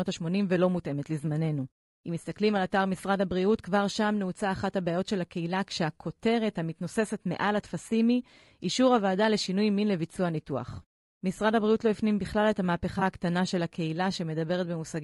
ה-80 ולא מותאמת לזמננו. אם מסתכלים על אתר משרד הבריאות, כבר שם נעוצה אחת הבעיות של הקהילה, כשהכותרת המתנוססת מעל הטפסים היא אישור הוועדה לשינוי מין לביצוע ניתוח. משרד הבריאות לא הפנים בכלל את המהפכה הקטנה של הקהילה שמדברת במושגים